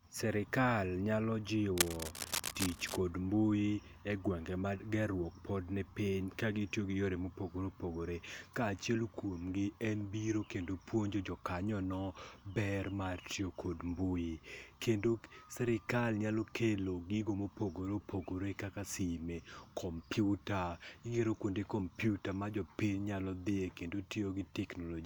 Sirkal nyalo jiwo tich kod mbui egwenge ma gerruok pod nipiny ka gitiyo gi yore mopogore opogore ka achiel kuom gi en biro kendo puonjo jo kanyono ber mar tiyo kod mbui. Kendo sirkal nyalo kelo gigo mopogore opogore kaka sime, kom piuta, iyudo kuonde kompiuta ma jopiny nyalo dhie kendo tiyo gi teknolojia